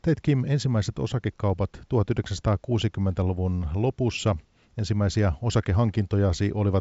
Teit Kim ensimmäiset osakekaupat 1960-luvun lopussa. Ensimmäisiä osakehankintojasi olivat